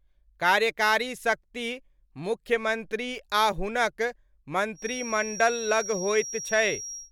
कार्यकारी शक्ति मुख्यमन्त्री आ हुनक मन्त्रिमण्डल लग होइत छै।